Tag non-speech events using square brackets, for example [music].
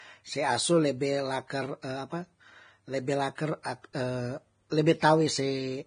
se asu lebe laker [hesitation] apa, lebe laker lebe lebe tau see